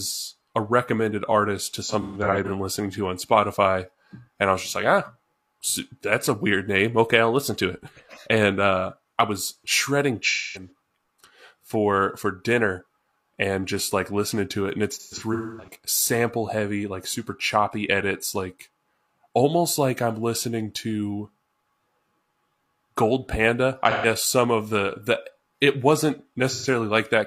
was a recommended artist to something that I had been listening to on Spotify, and I was just like, ah, that's a weird name. Okay, I'll listen to it. And uh, I was shredding for for dinner and just like listening to it and it's this really like sample heavy like super choppy edits like almost like i'm listening to Gold Panda, I guess some of the the it wasn't necessarily like that